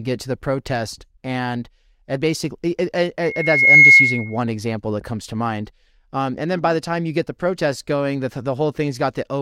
get to the protest and and basically, and, and that's, I'm just using one example that comes to mind. Um, and then by the time you get the protest going, the, the whole thing's got the